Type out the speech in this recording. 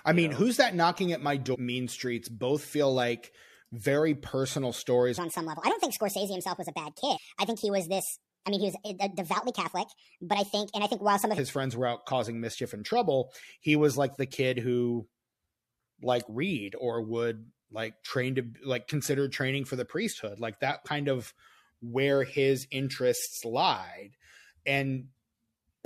i mean know? who's that knocking at my door mean streets both feel like very personal stories on some level. I don't think Scorsese himself was a bad kid. I think he was this, I mean, he was devoutly Catholic, but I think, and I think while some of his friends were out causing mischief and trouble, he was like the kid who like read or would like train to like consider training for the priesthood. Like that kind of where his interests lied. And